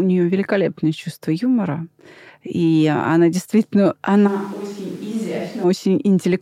нее великолепное чувство юмора. И она действительно, она очень изящно, очень